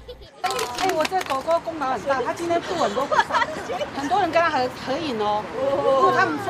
哎，我这狗狗功劳很大，它今天布很多花，很多人跟它合合影哦。不过他们说